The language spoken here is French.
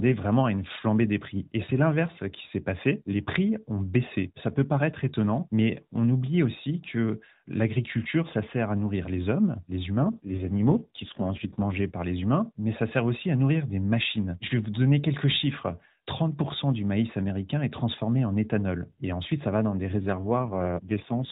vraiment à une flambée des prix. Et c'est l'inverse qui s'est passé. Les prix ont baissé. Ça peut paraître étonnant, mais on oublie aussi que l'agriculture, ça sert à nourrir les hommes, les humains, les animaux, qui seront ensuite mangés par les humains, mais ça sert aussi à nourrir des machines. Je vais vous donner quelques chiffres. 30% du maïs américain est transformé en éthanol. Et ensuite, ça va dans des réservoirs euh, d'essence